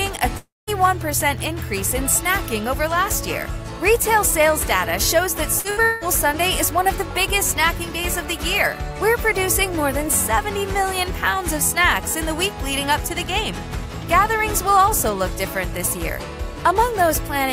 a 21% increase in snacking over last year. Retail sales data shows that Super Bowl Sunday is one of the biggest snacking days of the year. We're producing more than 70 million pounds of snacks in the week leading up to the game. Gatherings will also look different this year. Among those planning